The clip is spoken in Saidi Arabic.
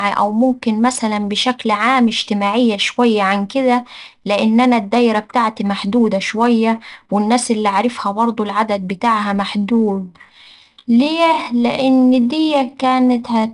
أو ممكن مثلاً بشكل عام اجتماعية شوية عن كدا لأن أنا الدايرة بتاعتي محدودة شوية والناس اللي أعرفها برده العدد بتاعها محدود. ليه، لأن ديه كانت